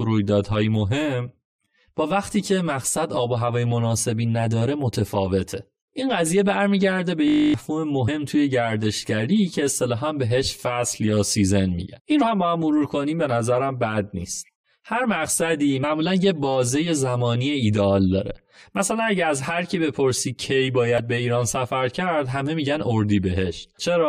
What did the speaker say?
رویدادهای مهم با وقتی که مقصد آب و هوای مناسبی نداره متفاوته. این قضیه برمیگرده به یه مفهوم مهم توی گردشگری که اصطلاحا بهش فصل یا سیزن میگن. این رو هم با هم مرور کنیم به نظرم بد نیست. هر مقصدی معمولا یه بازه زمانی ایدئال داره مثلا اگه از هر کی بپرسی کی باید به ایران سفر کرد همه میگن اردی بهشت چرا